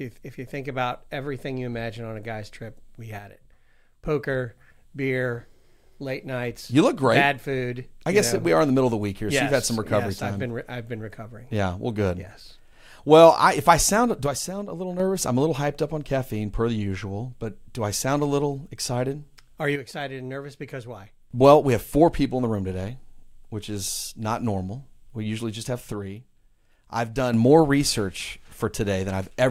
you if you think about everything you imagine on a guy's trip, we had it: poker, beer, late nights. You look great. Bad food. I guess know. we are in the middle of the week here, yes, so you've had some recovery yes, time. I've been re- I've been recovering. Yeah. Well, good. Yes. Well, I, if I sound, do I sound a little nervous? I'm a little hyped up on caffeine per the usual, but do I sound a little excited? Are you excited and nervous? Because why? Well, we have four people in the room today, which is not normal. We usually just have three. I've done more research for today than I've ever